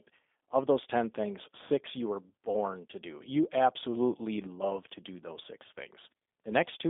Of those 10 things, six you were born to do. You absolutely love to do those six things. The next two